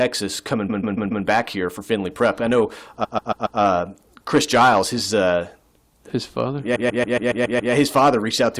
Texas coming back here for Findlay Prep. I know uh, Chris Giles, his uh, his father, yeah, his father reached out